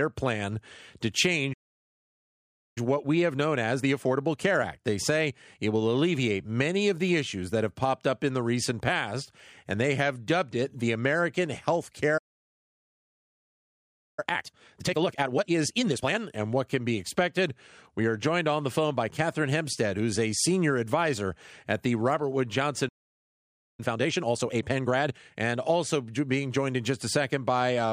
plan to change what we have known as the Affordable Care Act. They say it will alleviate many of the issues that have popped up in the recent past, and they have dubbed it the American Health Care Act. To take a look at what is in this plan and what can be expected, we are joined on the phone by Catherine Hempstead, who's a senior advisor at the Robert Wood Johnson Foundation, also a Penn grad, and also being joined in just a second by uh,